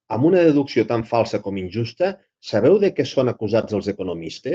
amb una deducció tan falsa com injusta, ¿sabeu de què són acusats els economistes?